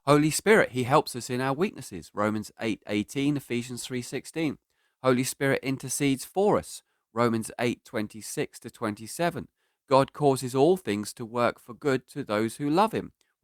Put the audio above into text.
Holy Spirit, He helps us in our weaknesses. Romans 8, 18, Ephesians 3, 16. Holy Spirit intercedes for us. Romans 8, 26 to 27. God causes all things to work for good to those who love Him.